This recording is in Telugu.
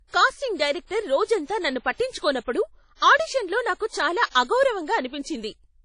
కాస్టింగ్ డైరెక్టర్ రోజంతా నన్ను పట్టించుకోనప్పుడు ఆడిషన్లో నాకు చాలా అగౌరవంగా అనిపించింది.